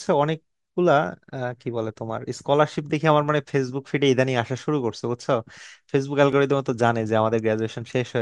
অনেকগুলা আহ, কি বলে তোমার স্কলারশিপ দেখে আমার মানে ফেসবুক ফিডে ইদানিং আসা শুরু করছে বুঝছো ফেসবুক অ্যালগোরিদম তো জানে যে আমাদের গ্রাজুয়েশন শেষ হয়ে